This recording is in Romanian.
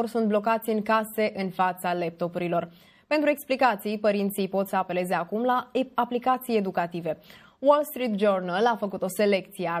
sunt blocați în case în fața laptopurilor. Pentru explicații, părinții pot să apeleze acum la aplicații educative. Wall Street Journal a făcut o selecție a